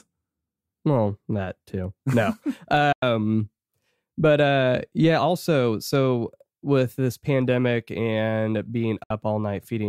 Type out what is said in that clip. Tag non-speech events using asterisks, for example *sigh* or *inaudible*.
Well, that too. No. *laughs* um, but uh, yeah, also, so with this pandemic and being up all night feeding